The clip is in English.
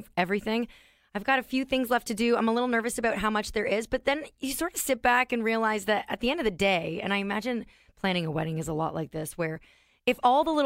everything? I've got a few things left to do. I'm a little nervous about how much there is, but then you sort of sit back and realize that at the end of the day, and I imagine planning a wedding is a lot like this, where if all the little